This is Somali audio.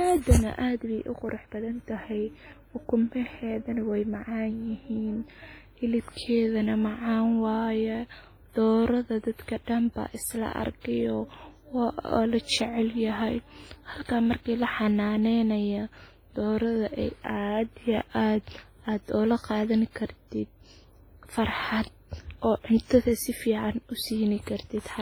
biladinah aad bay uqurax badantahay ukumaheda nah way macanyihin hilibkeda nah maacan waye doroda dadka dan baa islaa arkeyo walajecelyahay, hata marka laxananeynayo doroda aad iyo ad olaqadani kartit farxad, oo cuntada sifican usini kartit